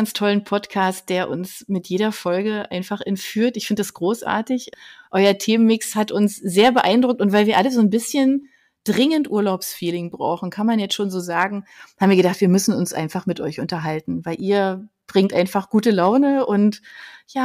ganz tollen Podcast, der uns mit jeder Folge einfach entführt. Ich finde das großartig. Euer Themenmix hat uns sehr beeindruckt und weil wir alle so ein bisschen dringend Urlaubsfeeling brauchen, kann man jetzt schon so sagen, haben wir gedacht, wir müssen uns einfach mit euch unterhalten, weil ihr bringt einfach gute Laune und